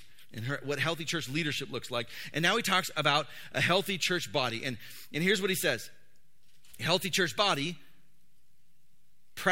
and her, what healthy church leadership looks like. And now he talks about a healthy church body. And, and here's what he says a healthy church body